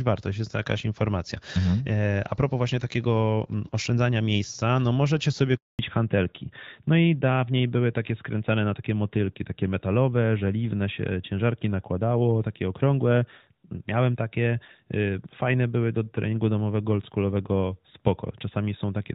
wartość, jest to jakaś informacja. Mhm. E, a propos właśnie takiego mm, oszczędzania miejsca, no możecie sobie kupić hantelki. No i dawniej były takie skręcane na takie motylki, takie metalowe, żeliwne się ciężarki nakładało, takie okrągłe. Miałem takie, y, fajne były do treningu domowego, oldschoolowego, spoko. Czasami są takie